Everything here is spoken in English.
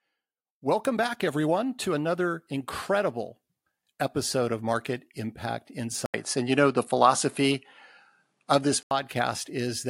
Welcome back, everyone, to another incredible episode of Market Impact Insights. And you know, the philosophy of this podcast is